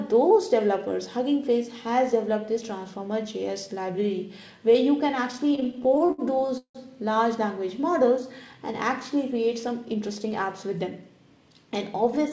those developers, Hugging Face has developed this Transformer.js library where you can actually import those large language models and actually create some interesting apps with them and obviously